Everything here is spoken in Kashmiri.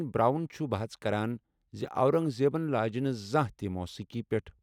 براؤن چھُ بحث کران زِ اورنگزیبن لٲجہِ نہٕ زانہہ تہِ موسیقی پٮ۪ٹھ